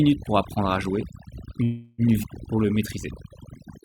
minute pour apprendre à jouer, une vie pour le maîtriser.